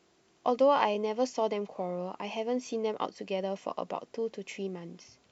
although I never saw them quarrel I haven't seen them out together for about two to three months